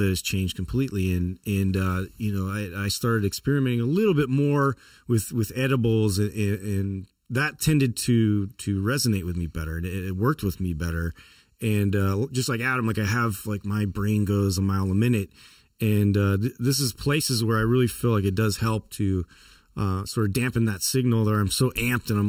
it has changed completely, and and uh, you know I, I started experimenting a little bit more with with edibles, and, and that tended to to resonate with me better, and it, worked with me better. And uh, just like Adam, like I have like my brain goes a mile a minute, and uh, th- this is places where I really feel like it does help to uh, sort of dampen that signal that I'm so amped and I'm